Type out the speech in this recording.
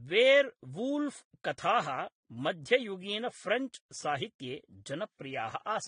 वेर् वूल्फ़् कथाः मध्ययुगीनफ़्रेञ्च् साहित्ये जनप्रियाः आसन्।